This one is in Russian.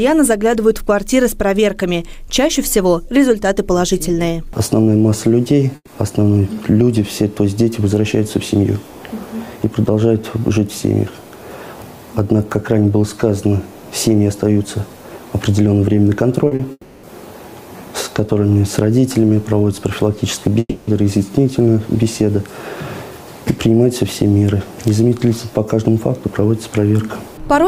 заглядывают в квартиры с проверками. Чаще всего результаты положительные. Основная масса людей, основные люди, все, то есть дети возвращаются в семью и продолжают жить в семьях. Однако, как ранее было сказано, семьи остаются определенное время на контроле, с которыми с родителями проводится профилактическая беседа, разъяснительная беседа. И принимаются все меры. Незамедлительно по каждому факту проводится проверка. Порой,